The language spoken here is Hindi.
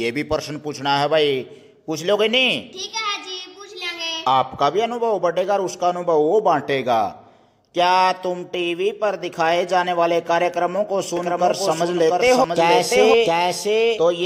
ये भी प्रश्न पूछना है भाई पूछ लोगे नहीं ठीक है जी पूछ लेंगे आपका भी अनुभव बढ़ेगा और उसका अनुभव वो बांटेगा क्या तुम टीवी पर दिखाए जाने वाले कार्यक्रमों को सुनकर समझ लेते हो कैसे तो